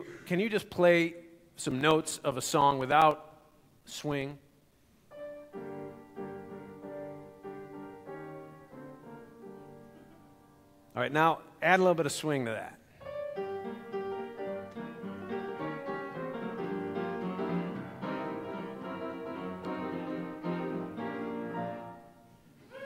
can you just play some notes of a song without swing? All right, now add a little bit of swing to that.